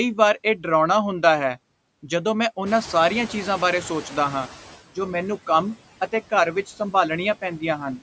ਵਾਰ ਇਹ ਡਰਾਉਣਾ ਹੁੰਦਾ ਹੈ ਜਦੋਂ ਮੈਂ ਉਹਨਾਂ ਸਾਰੀਆਂ ਚੀਜ਼ਾਂ ਬਾਰੇ ਸੋਚਦਾ ਹਾਂ ਜੋ ਮੈਨੂੰ ਕੰਮ ਅਤੇ ਘਰ ਵਿੱਚ ਸੰਭਾਲਣੀਆਂ ਪੈਂਦੀਆਂ ਹਨ।